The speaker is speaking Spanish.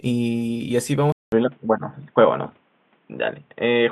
Y, y así vamos a freír, la- bueno, el juego, ¿no? Dale. Eh,